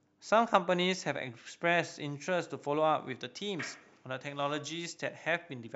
some companies have expressed interest to follow up with the teams on the technologies that have been